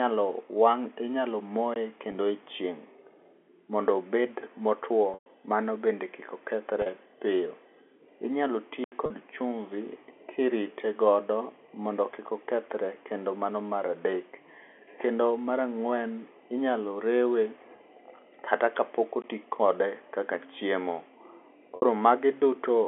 Inyalo wang', inyalo moye kendo e chieng', mondo obed motwoo, mano bende kik okethre piyo. Inyalo tii kod chumvi, kirite godo mondo kik okethre, kendo mano mar adek. Kendo mar ang'wen, inyalo rewe kata ka pok oti kode kaka chiemo. Koro magi duto